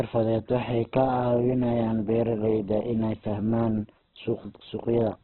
xirfadeed waxay ka caawiyaan beeralayda inay fahmaan suuqyada.